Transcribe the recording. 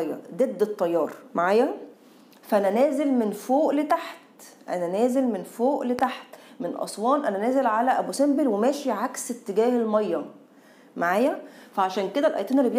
ضد التيار معايا فانا نازل من فوق لتحت انا نازل من فوق لتحت من اسوان انا نازل على ابو سمبل وماشي عكس اتجاه الميه معايا فعشان كده اللي